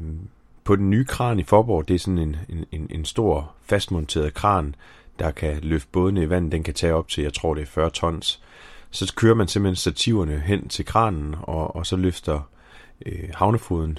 på den nye kran i Forborg, det er sådan en, en, en stor fastmonteret kran, der kan løfte bådene i vand. Den kan tage op til, jeg tror det er 40 tons. Så kører man simpelthen stativerne hen til kranen, og, og så løfter øh, havnefoden